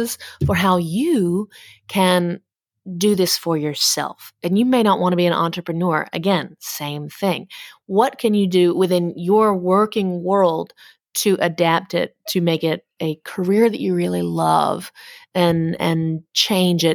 for how you can do this for yourself. And you may not want to be an entrepreneur. Again, same thing. What can you do within your working world to adapt it to make it a career that you really love and and change it